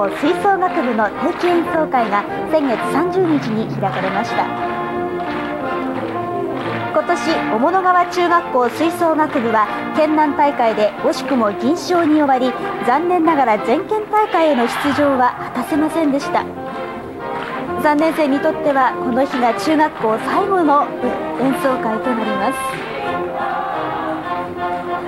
校吹奏楽部の定期演奏会が先月30日に開かれました今年小物川中学校吹奏楽部は県南大会で惜しくも銀賞に終わり残念ながら全県大会への出場は果たせませんでした3年生にとってはこの日が中学校最後の演奏会となります